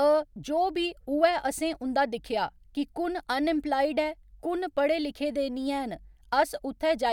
जो बी उ'ऐ अ'सें उं'दा दिक्खेआ कि कु'न अनइम्पलायड ऐ कु'न पढ़े लिखे दे निं हैन अस उत्थै